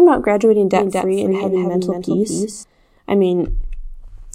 about graduating debt free and having mental peace, I mean,